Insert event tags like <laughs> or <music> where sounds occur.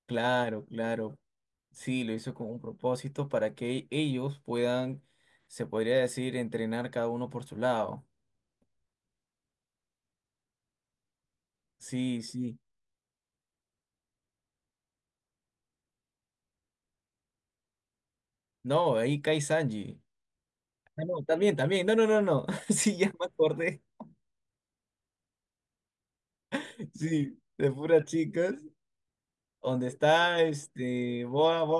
Claro, claro. Sí, lo hizo con un propósito para que ellos puedan, se podría decir, entrenar cada uno por su lado. Sí, sí. No, ahí cae Sanji. Ah, no, también, también. No, no, no, no. <laughs> Sí, ya me acordé. Sí, de puras chicas. Donde está este Boa, Boa